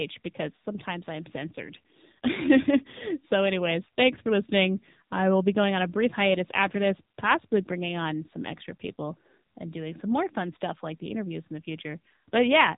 because sometimes I am censored. so, anyways, thanks for listening. I will be going on a brief hiatus after this, possibly bringing on some extra people and doing some more fun stuff like the interviews in the future. But yeah,